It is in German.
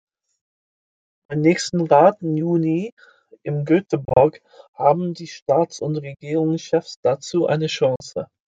Beim nächsten Rat im Juni in Göteborg haben die Staats- und Regierungschefs dazu eine Chance.